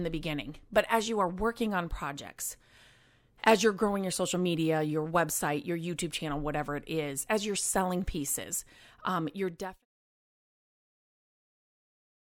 the beginning but as you are working on projects as you're growing your social media, your website, your YouTube channel, whatever it is, as you're selling pieces, um, you're definitely going to um,